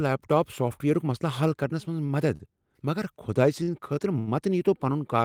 لیپ top سافٹ ویئرٕک مسلہٕ حل کرنَس منٛز مدد مگر خدایہ سٕنٛدۍ خاطرٕ متہٕ نیتَو پنن